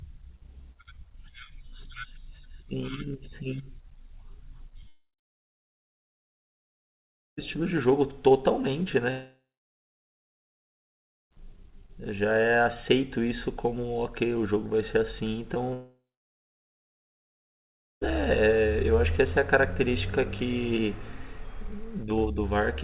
Sim, sim. estilo de jogo totalmente, né, Já é aceito isso como, ok, o jogo vai ser assim, então é, é, eu acho que essa é a característica que do, do VAR que